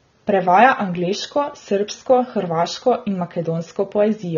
Prevaja angleško, srbsko, hrvaško in makedonsko poezijo.